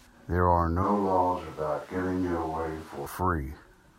There are no laws about giving it away for free,